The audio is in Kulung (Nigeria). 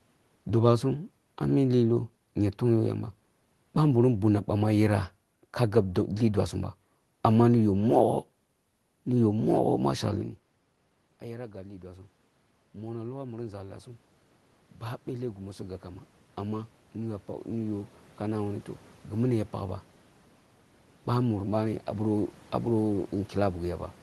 dobasum a’mi lilo nya d tong yo yamba bah-nburum bunna ɓa ma yerah ka dob gab lidua sum ba, amma ni yo mogoh, niyo mogoh mu a’shagle ni ayere gab d lidua sum ba, mono logoh a nzalasum lidua sum ba, mono logoh a nzalasum ba beleh gumu su gab-kunba, amma niyo kana, wuni gími ya pag-kan ba, ɓa’nburum bani a’bira a’bira wo nkilla a’ bugiya ba,